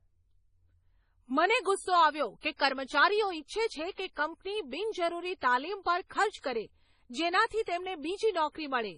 મને ગુસ્સો આવ્યો કે કર્મચારીઓ ઈચ્છે છે કે કંપની બિનજરૂરી તાલીમ પર ખર્ચ કરે, જેનાથી તેમને બીજી નોકરી મળે.